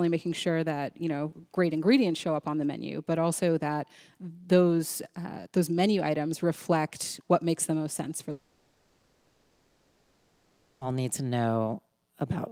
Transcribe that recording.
only making sure that you know great ingredients show up on the menu, but also that those uh, those menu items reflect what makes the most sense for need to know about